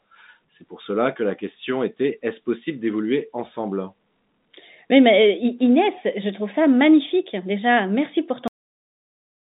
C'est pour cela que la question était Est-ce possible d'évoluer ensemble mais euh, Inès, je trouve ça magnifique. Déjà, merci pour ton